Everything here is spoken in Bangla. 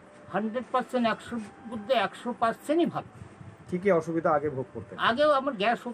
হান্ড্রেড পার্সেন্ট একশো বুদ্ধে একশো পার্সেন্টই ভালো কি কি অসুবিধা আগে ভোগ করতেন আগেও আমার গ্যাস